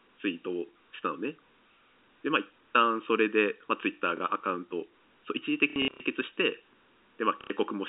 ツイートをしたのね。でまあ一旦それで、まあ、ツイッターがアカウントそう一時的に締結してで、まあ、警告もし